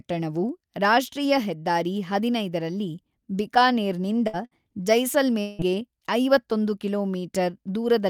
ಪಟ್ಟಣವು ರಾಷ್ಟ್ರೀಯ ಹೆದ್ದಾರಿ ೧೫ ರಲ್ಲಿ ಬಿಕಾನೇರ್‌ನಿಂದ ಜೈಸಲ್ಮೇರ್‌ಗೆ ೫೧ ಕಿಲೋಮೀಟರ್ ದೂರದಲ್ಲಿದೆ.